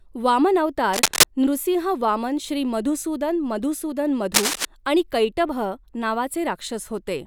वामन अवतार नृसिंह वामन श्री मधुसूदन मधुसूदन मधू आणि कैटभ नावाचे राक्षस होते.